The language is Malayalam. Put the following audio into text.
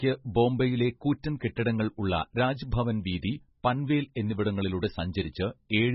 ബോംബെയിലെ കൂറ്റൻകെട്ടിടങ്ങൾ ഉള്ള രാജ്ഭവൻ വീഥി പൻവേൽ എന്നിവിടങ്ങളിലൂടെ സഞ്ചരിച്ച്